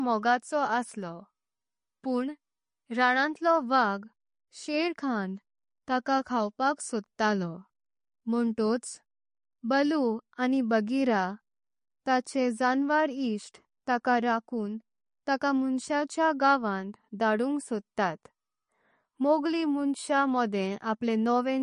मोगाचो आसलो। पण रानाँच फ्या गय शेरखा ताकां खावपाक सोर्टालो। म्होंटोच बीलो आनी बहरीरा ताचे जानवार ईक्कट ताका। राखून ताका माणसांचे आन्चयांत ढावणेंक सोर्थोत। मोगली माणसांचें मोडें आपलयें नोंयक